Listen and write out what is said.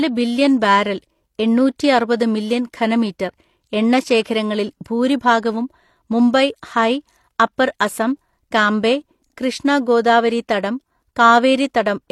billion barrel (എണ്ണൂറ്റിഅറുപത് million ഘനമീറ്റർ) എണ്ണശേഖരങ്ങളിൽ ഭൂരിഭാഗവും മുംബൈ ഹൈ, അപ്പർ അസം, കാംബെ, കൃഷ്ണ ഗോദാവരിതടം, കാവേരിതടം